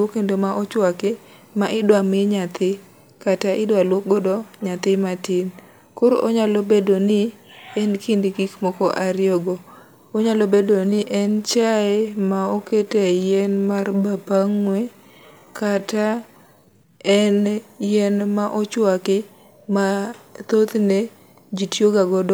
kendo ma ochwaki ma idwa mi nyathi kata idwa luok godo nyathi mati. Koro onyalo bedo ni, en kind gik moko ariyo go. Onyalo bedo ni en chae ma okete yien mar bap ang'we, kata en yien ma ochwaki ma thothne ji tiyogagodo